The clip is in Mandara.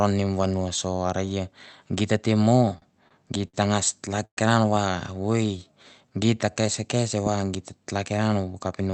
tete mo geit ta ngas tlakiran va voi di ta keskes vagit ta tlakiran va bu kapinotsi